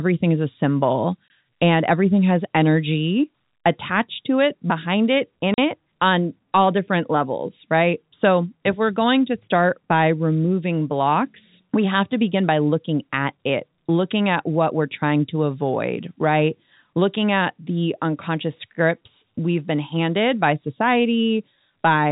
everything is a symbol and everything has energy attached to it, behind it, in it, on all different levels, right? So, if we're going to start by removing blocks, we have to begin by looking at it looking at what we're trying to avoid, right? Looking at the unconscious scripts we've been handed by society, by